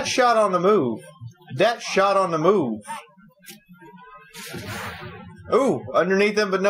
shot on the move. That shot on the move Ooh, underneath him, but no